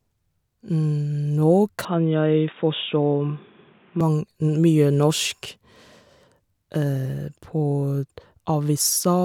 Nå kan jeg forstå mang mye norsk på avisa